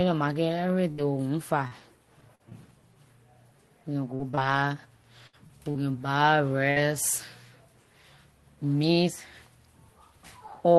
in ley market every day with one five, we can go buy- we can buy rice, meat,